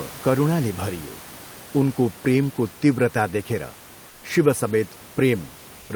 करूणाले भरिए, उनको प्रेमको तीव्रता देखेर शिव समेत प्रेम